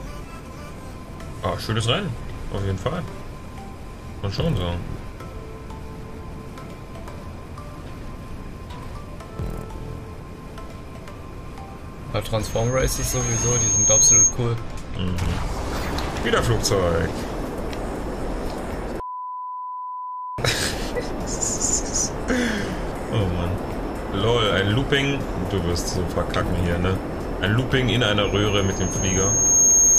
Ah, schönes Rennen. Auf jeden Fall. Und schon so. Bei Transform Races sowieso, die sind absolut cool. Mhm. Wieder Flugzeug. oh Mann. Lol, ein Looping. Du wirst so verkacken hier, ne? Ein Looping in einer Röhre mit dem Flieger.